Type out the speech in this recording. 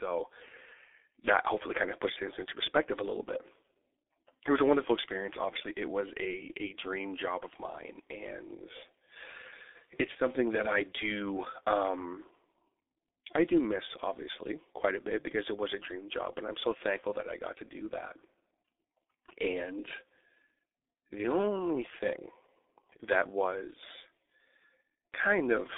So that hopefully kind of puts things into perspective a little bit it was a wonderful experience. Obviously, it was a a dream job of mine, and it's something that I do. Um, I do miss obviously quite a bit because it was a dream job, but I'm so thankful that I got to do that. And the only thing that was kind